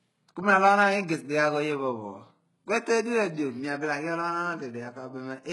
orool oghi kueteeny diniin adio ku mi raki ologhbo naan odi dighaagh kua beem mo